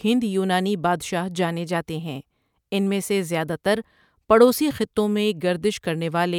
ہند یونانی بادشاہ جانے جاتے ہیں، ان میں سے زیادہ تر پڑوسی خطوں میں گردش کرنے والے